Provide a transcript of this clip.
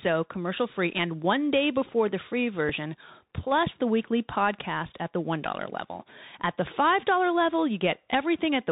So commercial free and one day before the free version, plus the weekly podcast at the $1 level. At the $5 level, you get everything at the